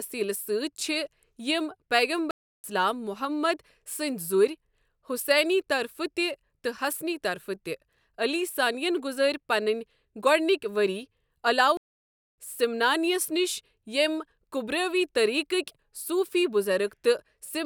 وسیٖلہٕ سٕتی چھ یمہ پیغمبرِ اِسلام محمد سٕنٛدۍ زُرۍ حسینی طرفہٕ تہِ تہٕ حَسَنی طرفہٕ تہِ علی ثانین گزٲری پنٕنی گۄڈٕنکی ؤری علاو سمنانیس نش یمہ کبرَوی طریٖقٕکی صوٗفی بزرگ تہٕ